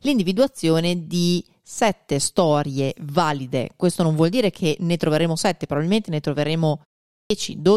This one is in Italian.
l'individuazione di sette storie valide. Questo non vuol dire che ne troveremo sette, probabilmente ne troveremo 10,